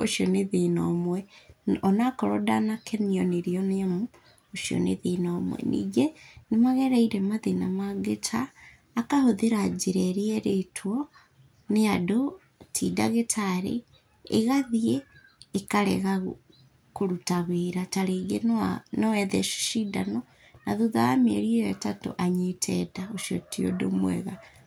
ũcio nĩ thĩna ũmwe, ona akorwo ndanakenio nĩ rĩo nĩ amũ, ũcio nĩ thĩna ũmwe, ningĩ nĩmagereire mathĩna mangĩ ta, akahũthĩra njĩra iria erĩtwo nĩ andũ ti ndagĩtarĩ, ĩgathiĩ ĩkarega kũruta wĩra, ta rĩngĩ no ethece cindano, na thuta wa mieri ĩyo ĩtatũ anyite nda, ũcio ti ũndũ mwega,